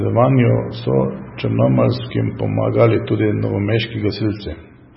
posredovanju so črnomaljskim pomagali tudi novomeški gasilci.